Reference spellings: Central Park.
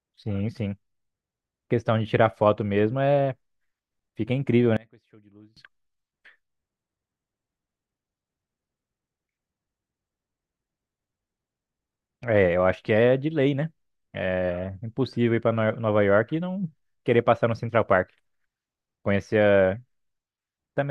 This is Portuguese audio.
Sim, sim. Questão de tirar foto mesmo é, fica incrível, né, com esse show de luzes. É, eu acho que é de lei, né? É impossível ir para Nova York e não querer passar no Central Park. Conhecer ah, também